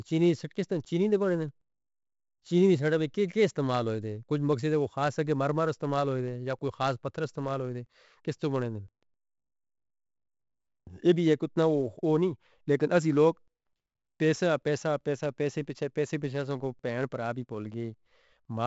چینی دی سیٹ کس طرح چینی دی برنے دے۔ چینی دی سیٹ کس طرح کوئی استعمال ہو دے۔ کچھ مقصد ہے وہ خاص ہے کہ مرمر استعمال ہو دے۔ یا کوئی خاص پتھر استعمال ہو دے۔ کس طرح برنے دے۔ یہ بھی ہے کچھ نہ ہو نہیں۔ لیکن اس ہی لوگ پیسہ پیسہ پیسہ پیسے پیسہ سے کو پینڈ پرہ بھی پھول گئے۔ ماں